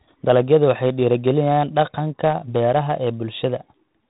Dalagyadu waxay dhiirigeliyaan dhaqanka beeraha ee bulshada.